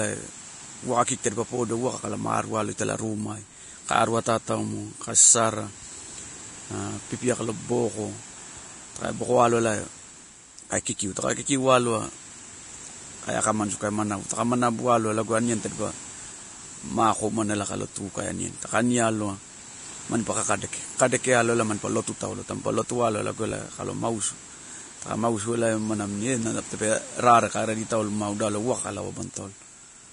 elae uwaka kiki tadipa podo, uwaka kalama arua alo italai rumai, ka arua ata ataumo, kai sasara a pipia kalo boko, taka boko aloa elae kai kikiu taka kikiu aloa elae, kai akamanu, kai manabu, taka manabualoa, aniani tadipa mako umana ela kalo tu kai aniani, taka ani aloa mampa kakadeke, kaka deke aloa, ela mampa lotu taulo, taminipa lotu eloa lagu elae kolo mausu, taka mausu elae umana namini enae tape rare kai redi taulo ma udalo uwaka ka lau abani taulo.